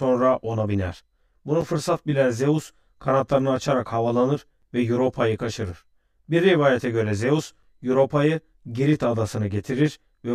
sonra ona biner. Bunu fırsat bilen Zeus kanatlarını açarak havalanır ve Europa'yı kaçırır. Bir rivayete göre Zeus, Europa'yı Girit adasına getirir ve